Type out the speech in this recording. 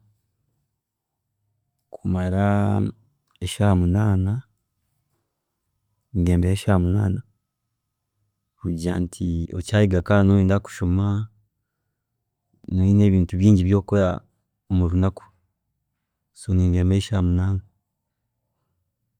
kumara eshaaha munaana, ngyendayo shaaha munaana kugira nti okyayega kandi nooba noyenda kushoma nooba oyine ebintu bingi byokukora murunakaku, so nimbyaama eshaaha munaana